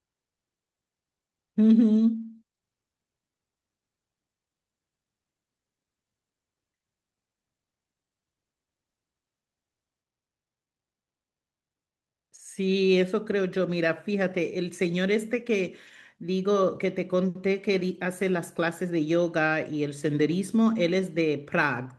Ujú. Sí, eso creo yo. Mira, fíjate, el señor este que digo, que te conté que di- hace las clases de yoga y el senderismo, él es de Prague,